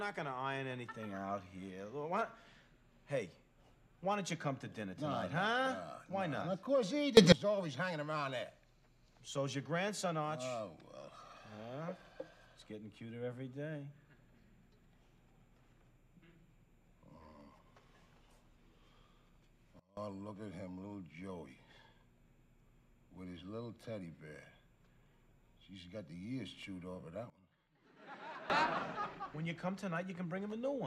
not going to iron anything out here. Why, Hey, why don't you come to dinner tonight, no, huh? No, why not? of course, Edith is always hanging around there. So's your grandson, Arch. Oh, well. Huh? It's getting cuter every day. oh, look at him, little Joey, with his little teddy bear. She's got the ears chewed off of that one. When you come tonight, you can bring him a new one.